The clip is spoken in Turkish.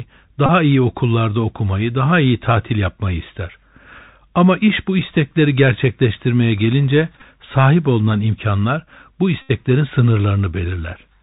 daha iyi okullarda okumayı, daha iyi tatil yapmayı ister. Ama iş bu istekleri gerçekleştirmeye gelince sahip olunan imkanlar bu isteklerin sınırlarını belirler.